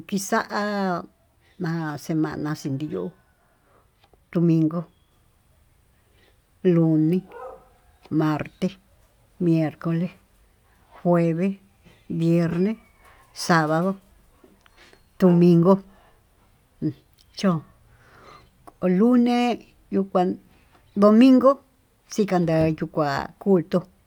Kixa'a semana kixhi'ó dominco, luenes, mertes, miercoles, jueves, viernes, sabado, domingo chón lune yuu kuán domigo xikandee yukuá kurtó